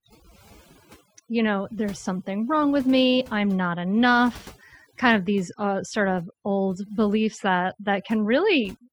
you know there's something wrong with me i'm not enough kind of these uh, sort of old beliefs that that can really